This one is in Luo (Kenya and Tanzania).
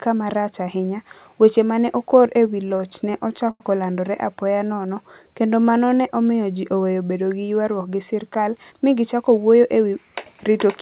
kama rach ahinya, weche ma ne okor e wi loch ne ochako landore apoya nono, kendo mano ne omiyo ji oweyo bedo gi ywaruok gi sirkal, mi gichako wuoyo e wi ' rito